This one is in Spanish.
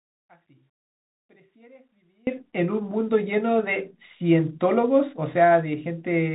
vivir en un mundo lleno de cientólogos, o sea, de gente